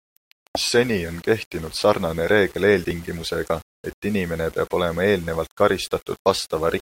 Seni on kehtinud sarnane reegel eeltingimusega, et inimene peab olema eelnevalt karistatud vastava